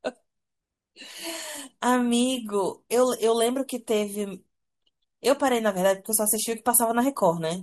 Amigo, eu, eu lembro que teve. Eu parei, na verdade, porque eu só assisti o que passava na Record, né?